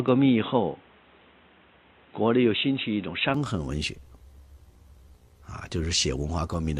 革命以后，国内又兴起一种伤痕文学，啊，就是写文化革命的